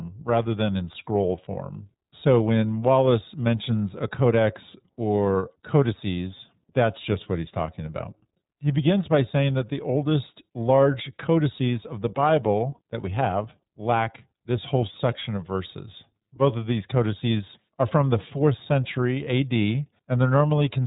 rather than in scroll form. So when Wallace mentions a codex or codices, that's just what he's talking about. He begins by saying that the oldest large codices of the Bible that we have lack this whole section of verses. Both of these codices are from the fourth century AD, and they're normally